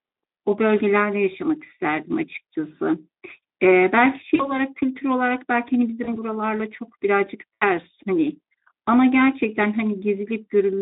o bölgelerde yaşamak isterdim açıkçası. E, belki şey olarak kültür olarak belki hani bizim buralarla çok birazcık ters hani. Ama gerçekten hani gezilip